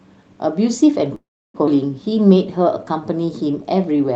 abusive and controlling he made her accompany him everywhere